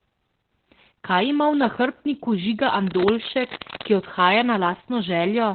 Kaj ima v nahrbtniku Žiga Andoljšek, ki odhaja na lastno željo?